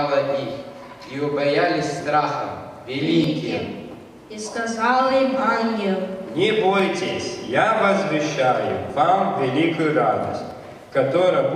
их, и убоялись страхом великим. И сказал им ангел, «Не бойтесь, я возвещаю вам великую радость, которая